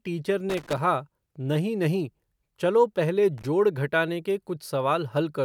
teacher ने कहा, "नहीं नहीं, चलो पहले जोड़ घटाने के कुछ सवाल हल